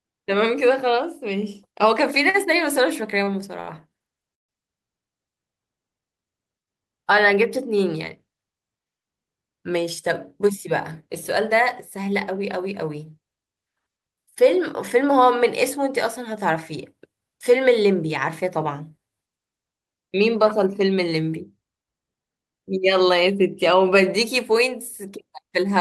تمام كده خلاص ماشي هو كان في ناس تانية بس انا مش فاكراهم بصراحة آه، انا جبت اتنين يعني ماشي طب بصي بقى السؤال ده سهل قوي قوي قوي فيلم فيلم هو من اسمه انت اصلا هتعرفيه فيلم الليمبي عارفاه طبعا مين بطل فيلم الليمبي يلا يا ستي او بديكي بوينتس كده في